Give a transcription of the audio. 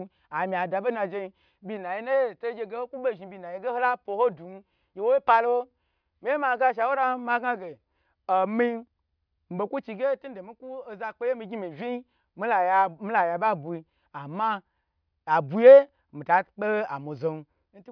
ada bonajeyi, byi naho to gye ge ho ku bo zhni byi nayi ge ho du na gye wo palo, miye maga shawula ma gna ge omi, mi bo ku chi tunde miku oza kpe ye n migyn mi viyin mila ya mila la ya ba bwi. Ama abwi ye mata kpe amu zon